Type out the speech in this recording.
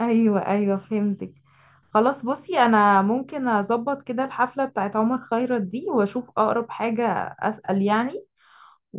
ايوه ايوه فهمتك خلاص بصي انا ممكن اظبط كده الحفله بتاعت عمر خيرت دي واشوف اقرب حاجه اسال يعني